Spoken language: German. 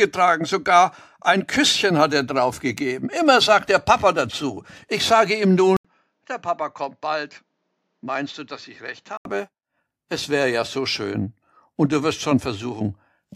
sogar ein Küsschen hat er draufgegeben. Immer sagt der Papa dazu. Ich sage ihm nun, der Papa kommt bald. Meinst du, dass ich recht habe? Es wäre ja so schön. Und du wirst schon versuchen,